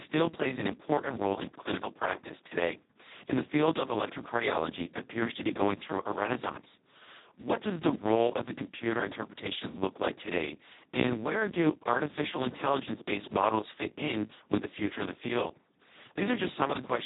still plays an important role in clinical practice today. And the field of electrocardiology appears to be going through a renaissance. What does the role of the computer interpretation look like today? And where do artificial intelligence based models fit in with the future of the field? These are just some of the questions